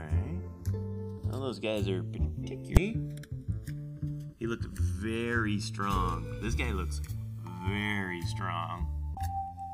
Okay. None of those guys are particularly me. He looked very strong. This guy looks very strong